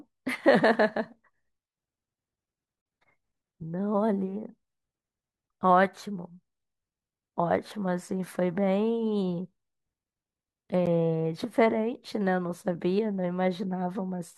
Não, ali, ótimo, ótimo, assim, foi bem é, diferente, né? Eu não sabia, não imaginava uma